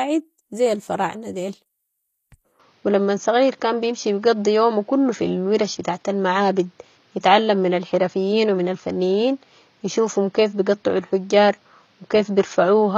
قاعد زي الفراعنة ديل و لمن صغير كان بمشي يقضي يومو كلو في الورش بتاعت المعابد يتعلم من الحرفيين ومن الفنيين يشوفهم كيف بيقطعوا الحجار وكيف برفعوها